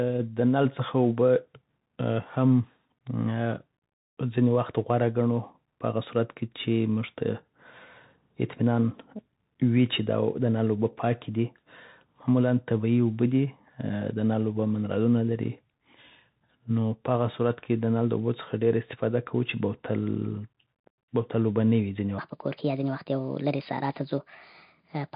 د نل څخه اوبه ا هم ا ځینی وخت غوره ګڼو په هغه صورت کی چی مونږ ته اطمینان وی چی د نل اوبه پاکی دی معمولا طبعی اوبه دی دنل اوبه منرالونه لری نو په هغه صورت کی د نل د اوبو څخه ډیر استفاده کوو چی بوتل د بوتل اوبه نه وی ځینی وخت په کور کی یا ځینی وخت لری صحرا ته ځو په